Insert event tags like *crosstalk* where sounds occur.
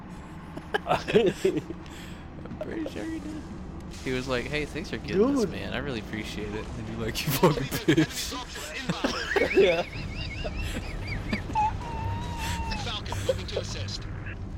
I'm *laughs* pretty sure you did. He was like, "Hey, thanks for getting dude. this, man. I really appreciate it." And you're like, "You *laughs* fucking bitch." yeah.